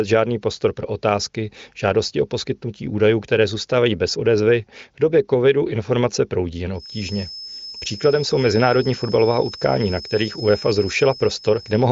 žádný prostor pro otázky, žádosti o poskytnutí údajů, které zůstávají bez odezvy, v době covidu informace proudí jen obtížně. Příkladem jsou mezinárodní fotbalová utkání, na kterých UEFA zrušila prostor, kde mohou